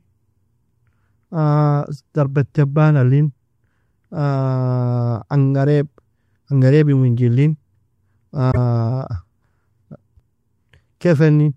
darbatbanalin, angaraib angaribin winjilin, kefenin.